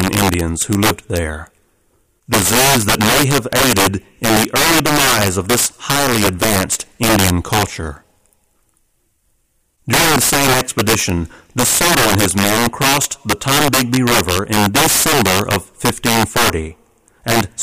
Indians who lived there. Disease that may have aided in the early demise of this highly advanced Indian culture. During the same expedition, De Soto and his men crossed the Tombigbee River in December of 1540 and